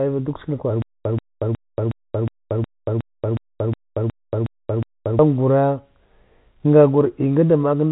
haiva duk skina kwar sana gure nga gur inga da mak nda